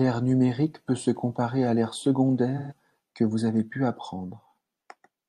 L'aire numérique peut se comparer à l'aire secondaire que vous avez pu apprendre